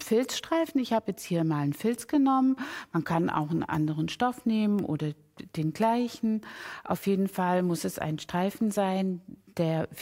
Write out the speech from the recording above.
Filzstreifen. Ich habe jetzt hier mal einen Filz genommen. Man kann auch einen anderen Stoff nehmen oder den gleichen. Auf jeden Fall muss es ein Streifen sein, der